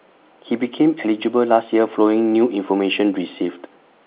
he became eligible last year following new information received